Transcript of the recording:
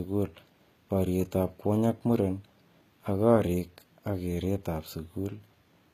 sukul, boriet ab kwony ak muren ak korik ak keret ab sukul�chebo�chi.